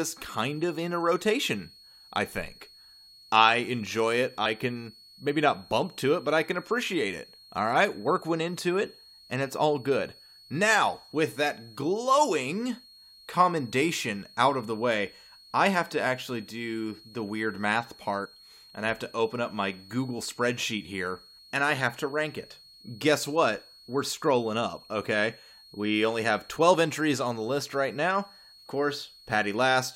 this kind of in a rotation, I think. I enjoy it. I can maybe not bump to it, but I can appreciate it. All right, work went into it, and it's all good. Now, with that glowing commendation out of the way, I have to actually do the weird math part and I have to open up my Google spreadsheet here and I have to rank it. Guess what? We're scrolling up, okay? We only have 12 entries on the list right now. Of course, Patty Last,